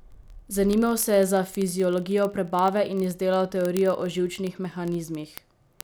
Zanimal se je za fiziologijo prebave in izdelal teorijo o živčnih mehanizmih.